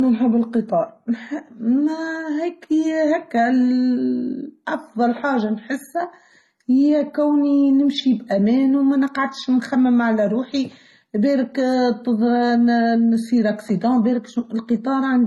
نحب القطار ما هيك هاكا أفضل حاجة نحسها هي كوني نمشي بأمان وما نقعدش نخمم على روحي بيرك تضران نصير أكسيدان بيرك القطار عندي